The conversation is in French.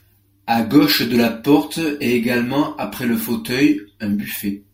À gauche de la porte et également après le fauteuil, un buffet.